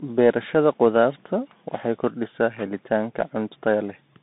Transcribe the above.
Beerashada khudaarta waxay kordhisaa helitaanka cunto tayo leh.